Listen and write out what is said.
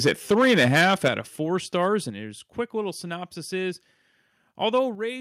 it 3.5 out of 4 stars, and his quick little synopsis is Although raised